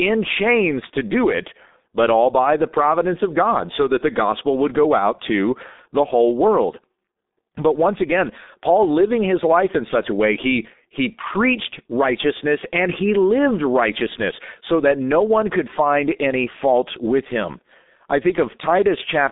in chains to do it, but all by the providence of God, so that the gospel would go out to the whole world. But once again, Paul living his life in such a way, he he preached righteousness and he lived righteousness so that no one could find any fault with him. I think of Titus chapter